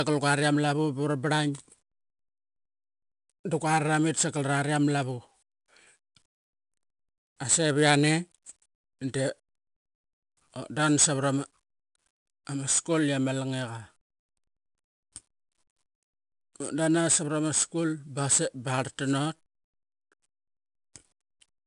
sagal guari ama lavu bora brlain da guari ramit sagal arari ama lavu. Qaseviane de utdan savarama school i ama langiqa. Utdana savarama school baqasep ma barlta naut,